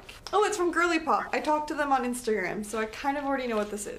Oh, it's from Girly Pop. I talked to them on Instagram, so I kind of already know what this is.